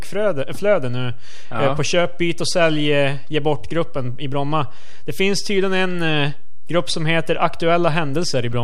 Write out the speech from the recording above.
Facebook-flöde nu, ja. eh, på köp, byt och sälj, ge bort-gruppen i Bromma. Det finns tydligen en eh, grupp som heter Aktuella händelser i Brom